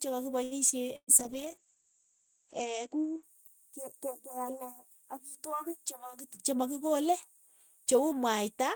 chekakipaishee eng' sapeet, kuu ke- ke- kealee amitwogiik chema kit- che ma kikoole, che uu mwaita